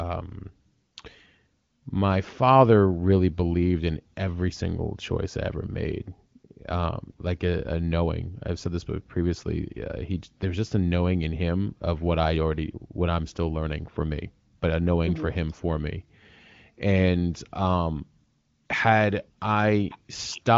um, my father really believed in every single choice I ever made um, like a, a, knowing. I've said this previously. Uh, he there's just a knowing in him of what I already what I'm still learning for me, but a knowing mm-hmm. for him for me. And um, had I stopped